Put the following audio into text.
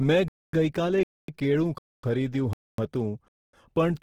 મેં ગઈકાલે કેળું ખરીદ્યું હતું પણ